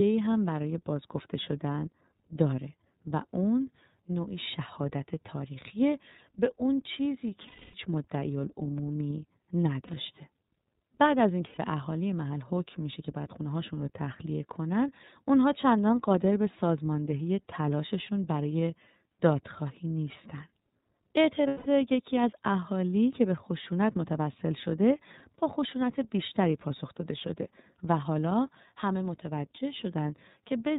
ای هم برای بازگفته شدن داره و اون نوعی شهادت تاریخی به اون چیزی که هیچ مدعی عمومی نداشته. بعد از اینکه به اهالی محل حکم میشه که باید خونه هاشون رو تخلیه کنن، اونها چندان قادر به سازماندهی تلاششون برای دادخواهی نیستن. اعتراض یکی از اهالی که به خشونت متوسل شده با خشونت بیشتری پاسخ داده شده و حالا همه متوجه شدن که بدون